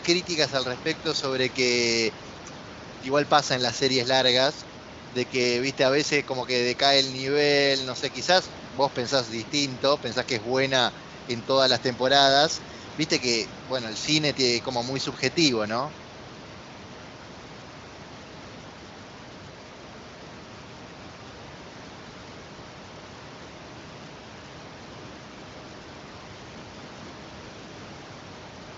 críticas al respecto sobre que igual pasa en las series largas, de que, viste, a veces como que decae el nivel, no sé, quizás vos pensás distinto, pensás que es buena en todas las temporadas, viste que, bueno, el cine tiene como muy subjetivo, ¿no?